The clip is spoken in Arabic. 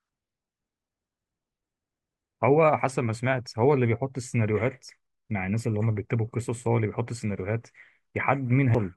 هو حسب ما سمعت هو اللي بيحط السيناريوهات مع الناس اللي هم بيكتبوا القصص هو اللي بيحط السيناريوهات يحدد مين البطل